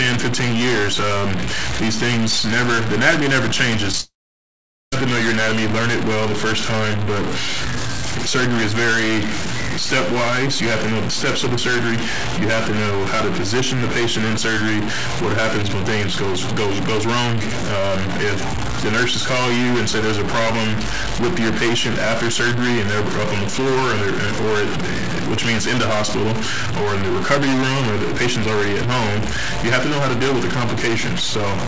15 years, um, these things never, the anatomy never changes. have to know your anatomy, learn it well the first time, but surgery is very stepwise. You have to know the steps of the surgery. You have to know how to position the patient in surgery, what happens when things goes goes goes wrong, um, if the nurses call you and say there's a problem with your patient after surgery and they're up on the floor they're, or it, which means in the hospital or in the recovery room or the patient's already at home, you have to know how to deal with the complications. So